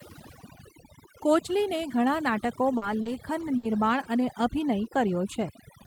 કોચલિને ઘણા નાટકોમાં લેખન, નિર્માણ અને અભિનય કર્યો છે.